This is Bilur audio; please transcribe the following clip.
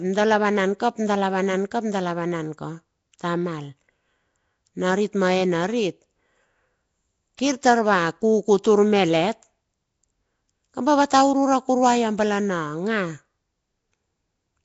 dala vanan ka hap dala vanan ka hap dala vanan ka, tamal. Narit ma ae narit, kir tar va kukutur melet. Kamba va ta urure kuruai a balana nga.